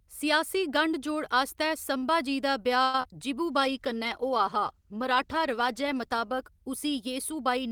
सियासी गंढ जोड़ आस्तै संभाजी दा ब्याह्‌‌ जिवुबाई कन्नै होआ हा, मराठा रवाजै मताबक उसी येसुबाई